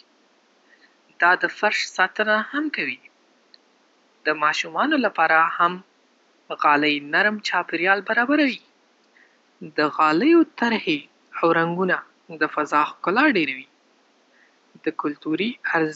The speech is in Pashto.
دا د فرش ساتنه هم کوي. د ماشومانو لپاره هم غالۍ نرم چاپېریال برابروي. د غالیو طرحې او رنګونه د فضا ښکلا ډېروي. د کلتوري